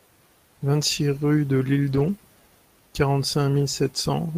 vingt-six rue de Lisledon, quarante-cinq mille sept cents